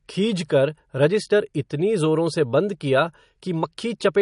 खीझकर, register इतनी ज़ोरों से बन्द किया, कि मक्खी चपेट